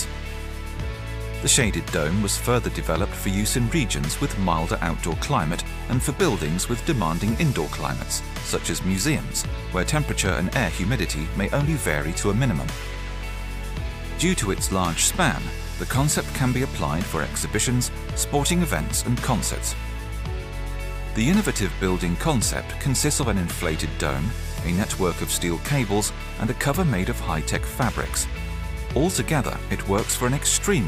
The shaded dome was further developed for use in regions with milder outdoor climate and for buildings with demanding indoor climates, such as museums, where temperature and air humidity may only vary to a minimum. Due to its large span, the concept can be applied for exhibitions, sporting events and concerts. The innovative building concept consists of an inflated dome, a network of steel cables and a cover made of high-tech fabrics. Altogether, it works for an extremely